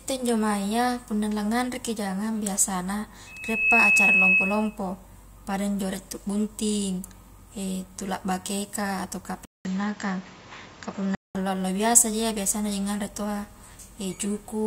Kitte njo mae iya punna la nganreki jangang biasana rieppa acara lompo-lompo, pada njo rie to bunting, tu la bakeka atau pasunnakang, kah punna allo-allo biasaji iya biasanaji nganre taua e juku